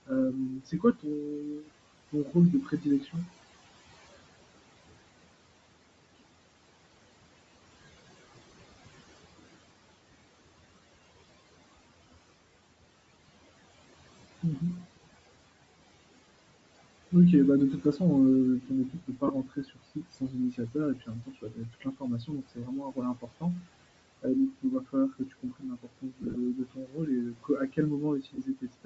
Euh, c'est quoi ton, ton rôle de prédilection? Mhm. Ok, bah de toute façon, euh, ton équipe peut pas rentrer sur site sans initiateur, et puis en même temps, tu vas donner toute l'information, donc c'est vraiment un rôle important. Euh, donc, il va falloir que tu comprennes l'importance de, de ton rôle et de co- à quel moment utiliser tes spells.